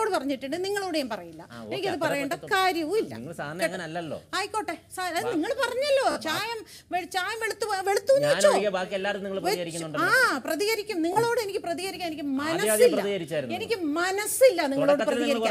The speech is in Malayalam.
പറഞ്ഞിട്ടുണ്ട് നിങ്ങളോട് ഞാൻ പറയില്ല എനിക്കത് പറയേണ്ട കാര്യവും ഇല്ല ആയിക്കോട്ടെ നിങ്ങൾ പറഞ്ഞല്ലോ ചായം ചായം വെളുത്തു വെളുത്തു ആ പ്രതികരിക്കും നിങ്ങളോട് എനിക്ക് പ്രതികരിക്കാൻ എനിക്ക് മനസ്സില്ല എനിക്ക് മനസ്സില്ല നിങ്ങളോട് പ്രതികരിക്കാൻ